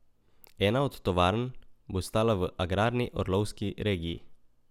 Ena od tovarn bo stala v agrarni Orlovski regiji.